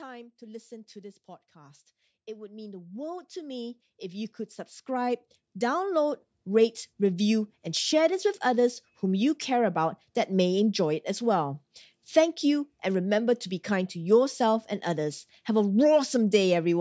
time to listen to this podcast. It would mean the world to me if you could subscribe, download, rate, review, and share this with others whom you care about that may enjoy it as well. Thank you, and remember to be kind to yourself and others. Have a awesome day, everyone.